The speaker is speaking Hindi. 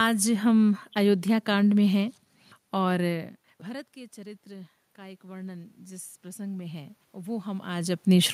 आज हम अयोध्या कांड में हैं और भरत के चरित्र का एक वर्णन जिस प्रसंग में है वो हम आज अपने श्रोताओं